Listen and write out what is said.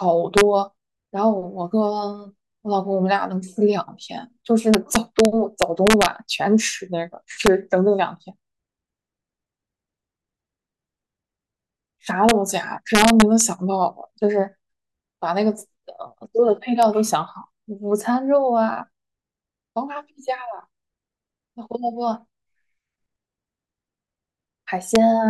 好多，然后我跟我老公我们俩能吃两天，就是早中午早中晚全吃那个，吃整整两天。啥都加，只要你能想到的，就是把那个呃所有的配料都想好，午餐肉啊，黄瓜必加了，那胡萝卜、海鲜